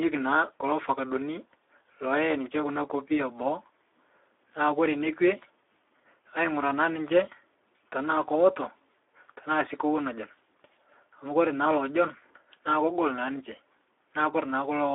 naa kulo afakadoni looyai ninche kuna nkopi eboo, naa kore nekwe aing'uraa naa niche tanaa keoto, tanaa sii kewon ejon, amu kore naa lojon naa kogol naa ninche naa kore naa kulo